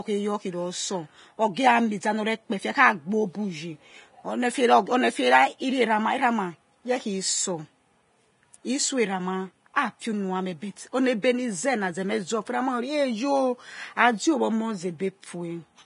or khe your khi rotsor ogeramiza nor re kpefie̱ kha gbor obuye̱ one̱ fera̱ one̱ fera̱ iri or eramah ye̱ khi tsor itsor eramah kha fi uno̱ ya̱ meh but e̱nebe ni ze̱ na̱ ze̱ meh zor fue̱ eramah or yor e̱yeo̱ azi owa omoh zebe fuweh.